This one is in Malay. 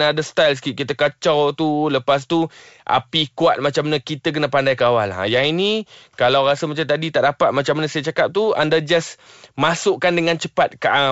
ada style sikit. Kita kacau tu. Lepas tu api kuat macam mana kita kena pandai kawal. Ha, yang ini kalau rasa macam tadi tak dapat macam mana saya cakap tu. Anda just masukkan dengan cepat. Ah,